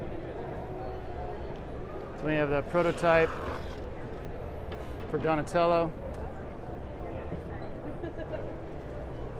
So we have the prototype for Donatello.